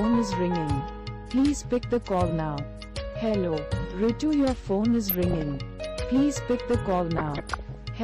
phone is ringing. Please pick the call now. Hello, Ritu, your phone is ringing. Please pick the call now.